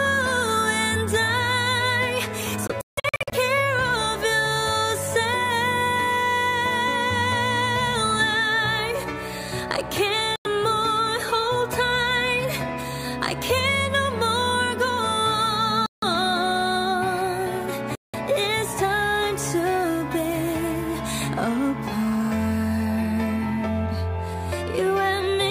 and I So take care of yourself I, I can't more hold tight I can't